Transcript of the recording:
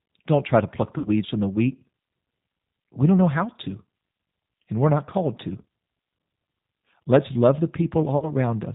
don't try to pluck the weeds from the wheat we don't know how to, and we're not called to. Let's love the people all around